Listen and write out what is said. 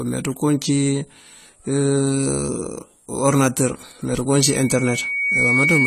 bëmeţ ko unciwi uworënatër. bëmeţ ko unciwi interënet. me bamënţ ukuŋ